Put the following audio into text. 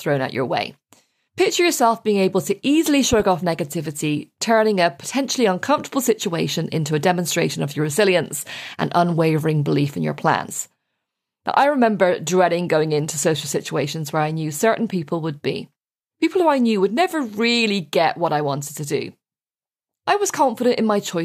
thrown at your way. Picture yourself being able to easily shrug off negativity, turning a potentially uncomfortable situation into a demonstration of your resilience and unwavering belief in your plans. Now, I remember dreading going into social situations where I knew certain people would be. People who I knew would never really get what I wanted to do. I was confident in my